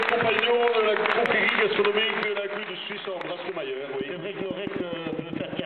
compagnon de la confrérie gastronomique de la côte de Suisse en Mayer, oui. C'est vrai que l'OREC euh, veut faire